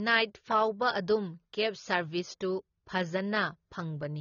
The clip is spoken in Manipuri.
ꯅꯥꯏꯠ ꯐꯥꯎꯕ ꯑꯗꯨꯝ ꯀꯦꯕ ꯁꯔꯕꯤꯁꯇꯁꯨ ꯐꯖꯅ ꯐꯪꯕꯅꯤ꯫